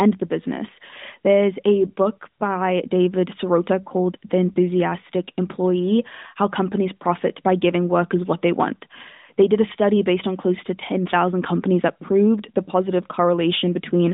and the business. There's a book by David Sirota called The Enthusiastic Employee How Companies Profit by Giving Workers What They Want. They did a study based on close to 10,000 companies that proved the positive correlation between